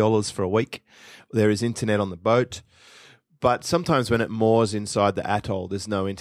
for a week. There is internet on the boat. But sometimes when it moors inside the atoll, there's no